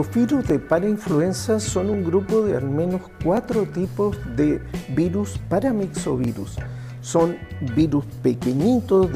virus de parainfluenza son un grupo de al menos cuatro tipos de virus paramixovirus son virus pequeñitos